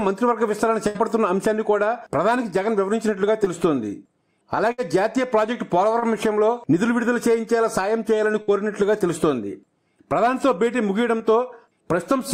మంత్రివర్గ విస్తరణ చేపడుతున్న అంశాన్ని కూడా ప్రధానికి జగన్ వివరించినట్లుగా తెలుస్తోంది అలాగే జాతీయ ప్రాజెక్టు పోలవరం విషయంలో నిధులు విడుదల చేయించేలా సాయం చేయాలని కోరినట్లుగా తెలుస్తోంది ప్రధానితో భేటీ ముగియడంతో ప్రస్తుతం